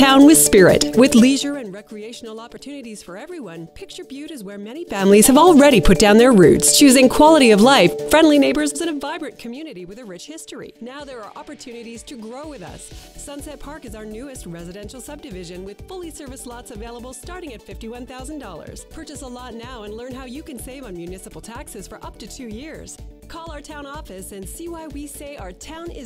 town with spirit. With leisure and recreational opportunities for everyone, Picture Butte is where many families have already put down their roots, choosing quality of life, friendly neighbors, and a vibrant community with a rich history. Now there are opportunities to grow with us. Sunset Park is our newest residential subdivision with fully serviced lots available starting at $51,000. Purchase a lot now and learn how you can save on municipal taxes for up to two years. Call our town office and see why we say our town is